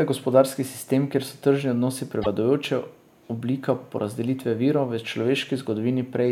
gospodarski sistem, kjer so tržni odnosi prevladujoča oblika porazdelitve virov, v človeški zgodovini prej